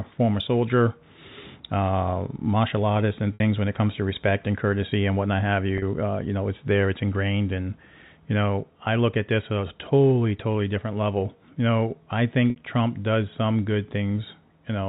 former soldier uh, martial artists and things when it comes to respect and courtesy and whatnot have you. Uh, you know, it's there, it's ingrained, and you know, I look at this at a totally, totally different level. You know, I think Trump does some good things. You know,